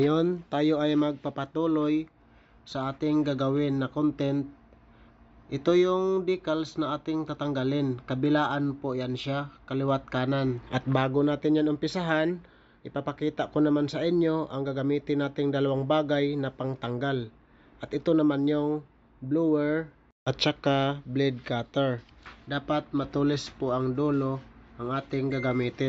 ngayon, tayo ay magpapatuloy sa ating gagawin na content ito yung decals na ating tatanggalin. Kabilaan po yan siya, kaliwat kanan. At bago natin yan umpisahan, ipapakita ko naman sa inyo ang gagamitin nating dalawang bagay na pangtanggal. At ito naman yung blower at saka blade cutter. Dapat matulis po ang dulo ang ating gagamitin